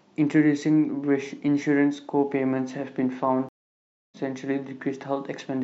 introducing wish insurance co payments have been found substantially decrease health